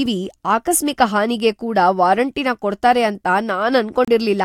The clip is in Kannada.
ಟಿವಿ ಆಕಸ್ಮಿಕ ಹಾನಿಗೆ ಕೂಡ ವಾರಂಟಿನ ಕೊಡ್ತಾರೆ ಅಂತ ನಾನ್ ಅನ್ಕೊಂಡಿರ್ಲಿಲ್ಲ.